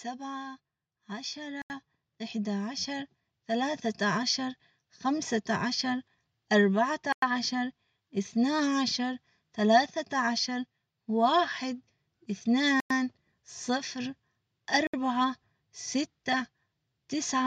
سبعة عشرة احدى عشر ثلاثة عشر خمسة عشر اربعة عشر اثنى عشر ثلاثة عشر واحد اثنان صفر اربعة ستة تسعة